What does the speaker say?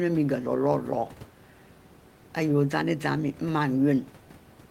ghieh-loro ihieh mumm zam-mieh unin,